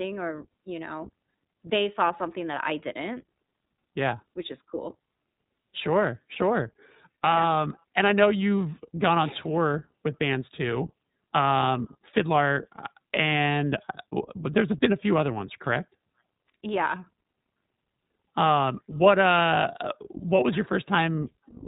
or, you know, they saw something that I didn't. Yeah. Which is cool. Sure, sure. Yeah. Um and I know you've gone on tour with bands too um, Fiddler, uh, and uh, but there's been a few other ones, correct? Yeah. Um, what uh, what was your first time